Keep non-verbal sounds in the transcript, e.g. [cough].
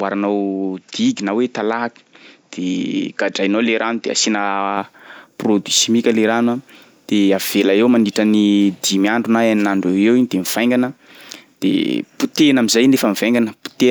amboaranao digue na hoe talaky de gadrainao le rano de asiana [hesitation] produit chimique le rano a de avela eo mandritra ny dimy andro na enina andro eo ho eo iny de mivaingana de potehina am'zay iny rehefa mivaingana, potehana